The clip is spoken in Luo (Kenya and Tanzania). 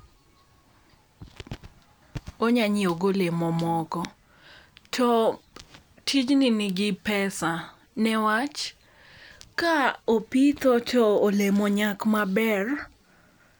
onya nyiewo go olemo moko. To tijni nigi pesa newach ka opitho to olemo onyak maber